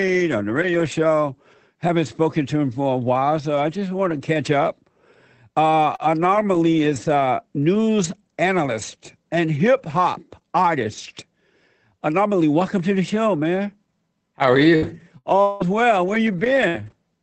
on the radio show. Haven't spoken to him for a while, so I just want to catch up. Uh, Anomaly is a news analyst and hip hop artist. Anomaly, welcome to the show, man. How are you? All is well. Where you been?